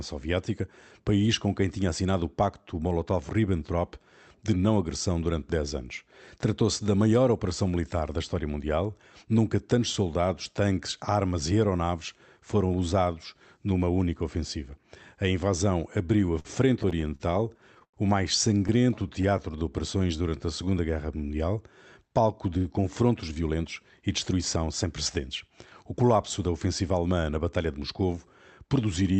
Soviética, país com quem tinha assinado o Pacto Molotov-Ribbentrop de não agressão durante 10 anos. Tratou-se da maior operação militar da história mundial. Nunca tantos soldados, tanques, armas e aeronaves foram usados numa única ofensiva. A invasão abriu a frente oriental, o mais sangrento teatro de operações durante a Segunda Guerra Mundial, palco de confrontos violentos e destruição sem precedentes. O colapso da ofensiva alemã na Batalha de Moscovo produziria